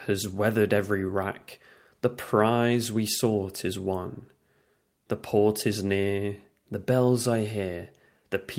has weathered every rack, the prize we sought is won. The port is near, the bells I hear, the